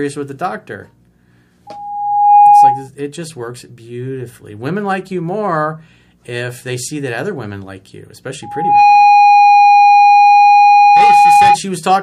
with the doctor. It's like it just works beautifully. Women like you more if they see that other women like you, especially pretty women. Hey, she said she was talking